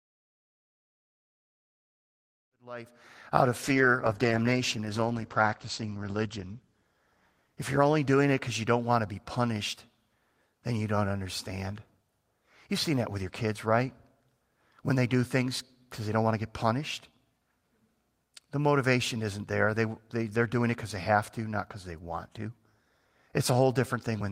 fear of hell doesn't change a human heart. Living a good life out of fear of damnation is only practicing religion. If you're only doing it because you don't want to be punished, then you don't understand. You've seen that with your kids, right? When they do things because they don't want to get punished. The motivation isn't there. They, they, they're doing it because they have to, not because they want to. It's a whole different thing when